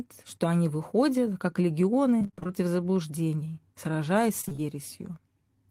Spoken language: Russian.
что они выходят, как легионы, против заблуждений, сражаясь с ересью.